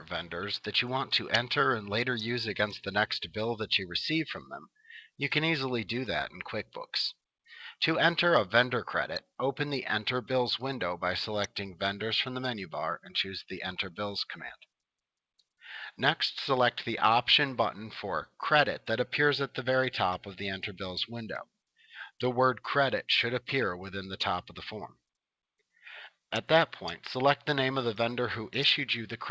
vendors that you want to enter and later use against the next bill that you receive from them, you can easily do that in QuickBooks. To enter a vendor credit, open the Enter Bills window by selecting Vendors from the menu bar and choose the Enter Bills command. Next, select the Option button for Credit that appears at the very top of the Enter Bills window. The word Credit should appear within the top of the form. At that point, select the name of the vendor who issued you the